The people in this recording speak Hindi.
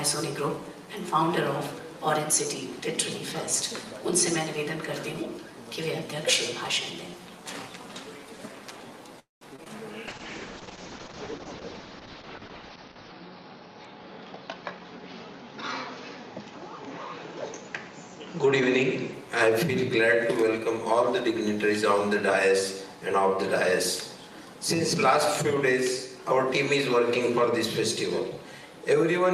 Raisoni group and founder of orange city literary fest उनसे मैं निवेदन करती हूँ कि वे अध्यक्ष भाषण दें Good evening. I feel glad to welcome all the dignitaries on the dais and off the dais. Since last few days, our team is working for this festival. Everyone